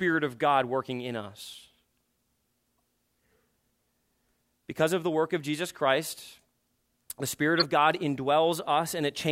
Spirit of God working in us. Because of the work of Jesus Christ, the Spirit of God indwells us and it